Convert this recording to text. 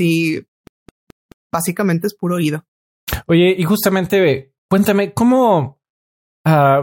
sí, básicamente es puro oído. Oye, y justamente, cuéntame, ¿cómo? Ah,